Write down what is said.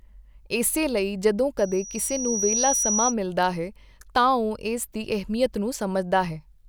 ਇਸੇ ਲਈ ਜਦੋਂ ਕਦੇ ਕਿਸੇ ਨੂੰ ਵਿਹਲਾ ਸਮਾਂ ਮਿਲਦਾ ਹੈ, ਤਾਂ ਉਹ ਇਸ ਦੀ ਅਹਿਮੀਅਤ ਨੂੰ ਸਮਝਤਾ ਹੈ।